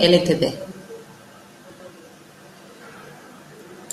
Ltd.